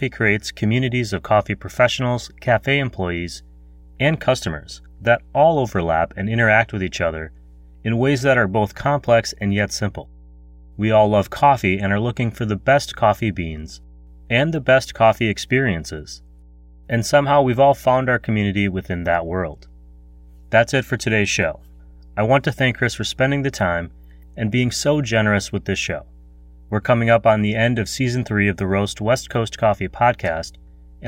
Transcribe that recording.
creates communities of coffee professionals, cafe employees, and customers that all overlap and interact with each other in ways that are both complex and yet simple. We all love coffee and are looking for the best coffee beans and the best coffee experiences. And somehow we've all found our community within that world. That's it for today's show. I want to thank Chris for spending the time and being so generous with this show. We're coming up on the end of season three of the Roast West Coast Coffee podcast, and